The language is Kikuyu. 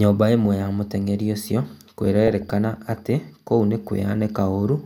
Nyũmba ĩmwe ya mũteng'eri ũcio kũrerĩkana atĩ kũu nĩkwayanĩka kũru